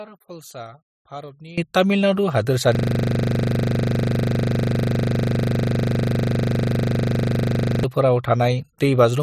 फल्सआ भारतनि, तामिलनाडु हादोरसानि, हाजोफोराव थानाय दैबाज्रुमफोरनि